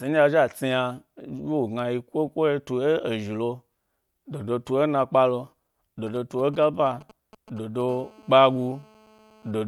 nɗye a zhi a tsni yna zhi wo gna yi kokoyi tu ẻ gâbâ dodo kpagu